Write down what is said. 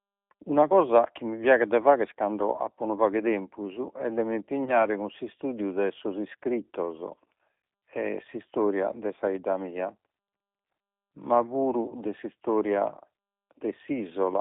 Una cosa chi mi piaghet de faghere cando apo unu pagu 'e tempus est de mi impignare cun s’istudiu de sos iscrittos, e s’istoria de sa 'idda mia, ma puru de s’istoria de s’isola,